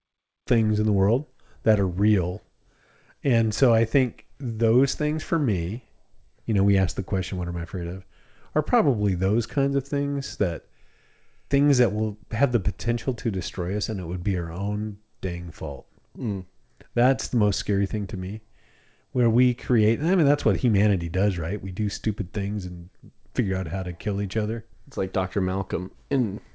fearful things in the world that are real. And so I think those things for me, you know, we ask the question, what am I afraid of? Are probably those kinds of things that things that will have the potential to destroy us and it would be our own dang fault. Mm. That's the most scary thing to me. Where we create, I mean, that's what humanity does, right? We do stupid things and figure out how to kill each other. It's like Dr. Malcolm in